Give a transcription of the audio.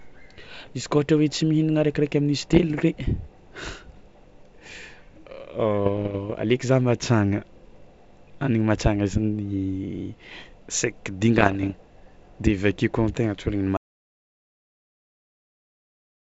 Izy koa ohatra hoe tsy mihinagna araikiraiky amin'izy telo re aleoko za matsagna hanigny matsagna zany sahiko dinganiny de avy ake koa tegna tsoriny ny